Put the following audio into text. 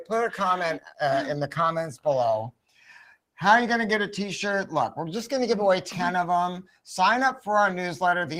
Put a comment uh, in the comments below. How are you going to get a t-shirt? Look, we're just going to give away 10 of them. Sign up for our newsletter. The